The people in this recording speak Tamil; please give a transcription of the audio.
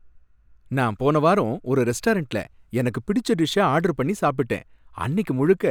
நான் போன வாரம் ஒரு ரெஸ்டாரண்ட்ல எனக்கு பிடிச்ச டிஷ்ஷ ஆர்டர் பண்ணி சாப்பிட்டேன், அன்னிக்கு முழுக்க